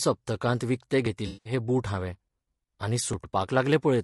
सप्तकांत विकते घेतिल्ले हे बूट हावें, आनी सुटपाक लागले पळय